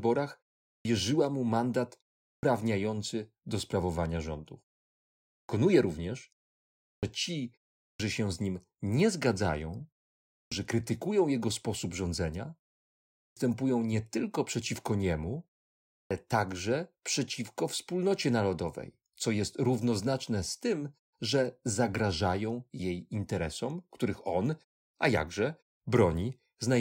wyborach powierzyła mu mandat uprawniający do sprawowania rządów. Przekonuje również, ci, którzy się z nim nie zgadzają, którzy krytykują jego sposób rządzenia, występują nie tylko przeciwko niemu, ale także przeciwko wspólnocie narodowej, co jest równoznaczne z tym, że zagrażają jej interesom, których on, a jakże, broni z